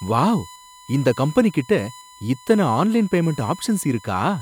Wow! இந்த கம்பெனிகிட்ட இத்தன ஆன்லைன் பேமண்ட் ஆப்ஷன்ஸ் இருக்கா?